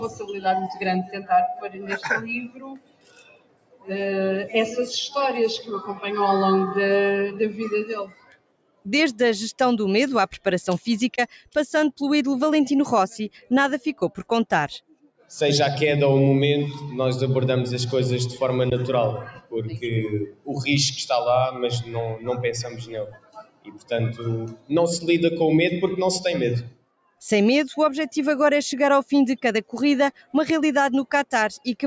responsabilidade muito grande tentar pôr neste livro uh, essas histórias que o acompanham ao longo da, da vida dele. Desde a gestão do medo à preparação física, passando pelo ídolo Valentino Rossi, nada ficou por contar. Seja a queda ou o momento, nós abordamos as coisas de forma natural, porque o risco está lá, mas não, não pensamos nele. E, portanto, não se lida com o medo porque não se tem medo. Sem medo, o objetivo agora é chegar ao fim de cada corrida, uma realidade no Qatar e que